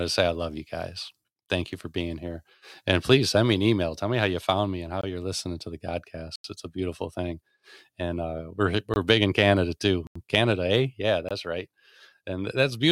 to say i love you guys thank you for being here and please send me an email tell me how you found me and how you're listening to the Godcast. it's a beautiful thing and uh, we're, we're big in canada too canada eh yeah that's right and that's